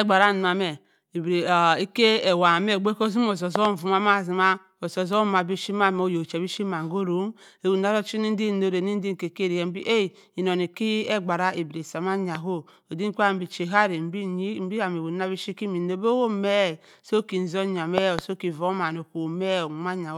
ebhera ma-me ekka euowa me oba-e osi ozum famma zima osi ozum mabipuyir ohok che dipuyri ma kko orrong awott ma ekkanna di n’orrau kakarri me mdi aa ennon ke e buera e’bipuyir osi manyi oo odim kwaam bi pee ka arra m’bi enyi obi kum owott domanm be chi ke na obi owobu me-a so ki ozun o’sime so-ki va ommane me-o wanyaa